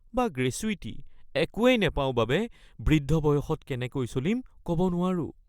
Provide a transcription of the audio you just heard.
বা গ্ৰেচুইটি একোৱেই নাপাও বাবে বৃদ্ধ বয়সত কেনেকৈ চলিম ক'ব নোৱাৰোঁ